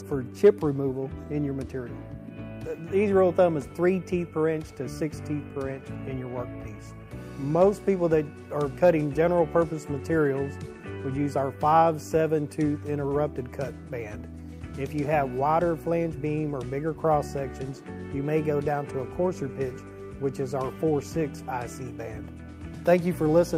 for chip removal in your material the easy rule of thumb is three teeth per inch to six teeth per inch in your workpiece. Most people that are cutting general purpose materials would use our five, seven tooth interrupted cut band. If you have wider flange beam or bigger cross sections, you may go down to a coarser pitch, which is our 4-6 IC band. Thank you for listening